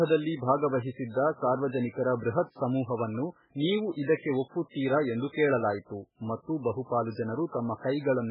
ಭಾಗವಹಿಸಿದ್ದ ಸಾರ್ವಜನಿಕರ ಬೃಹತ್ ಸಮೂಹವನ್ನು ನೀವು ಇದಕ್ಕೆ ಒಪ್ಪುತ್ತೀರಾ ಎಂದು ಕೇಳಲಾಯಿತು ಮತ್ತು ಬಹುಪಾಲು ಜನರು ತಮ್ಮ ಕೈಗಳನ್ನು